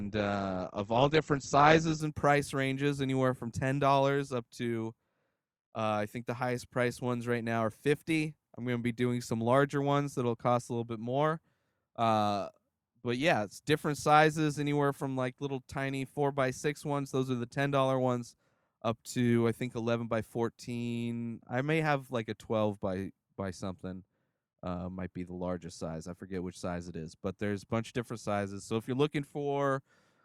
uh, of all different sizes and price ranges, anywhere from ten dollars up to, uh, I think the highest price ones right now are 50. I'm going to be doing some larger ones that'll cost a little bit more. Uh, but yeah, it's different sizes, anywhere from like little tiny four by six ones. Those are the ten dollar ones, up to I think eleven by fourteen. I may have like a twelve by by something uh, might be the largest size. I forget which size it is, but there's a bunch of different sizes. So if you're looking for